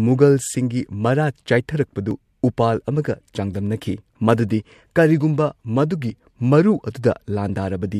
ꯃꯨꯒꯜꯁꯤꯡꯒꯤ ꯃꯔꯥ ꯆꯥꯢꯊꯔꯛꯄꯗꯨ ꯎꯄꯥꯜ ꯑꯃꯒ ꯆꯥꯡꯗꯝꯅꯈꯤ ꯃꯗꯨꯗꯤ ꯀꯔꯤꯒꯨꯝꯕ ꯃꯗꯨꯒꯤ ꯃꯔꯨ ꯑꯗꯨꯗ ꯂꯥꯟꯗꯥꯔꯕꯗꯤ,